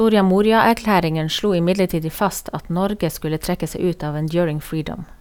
Soria Moria-erklæringen slo imidlertid fast at Norge skulle trekke seg ut av Enduring Freedom.